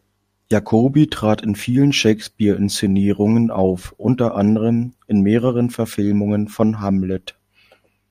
Jacobi trat in vielen Shakespeare-Inszenierungen auf, unter anderem in mehreren Verfilmungen von "Hamlet".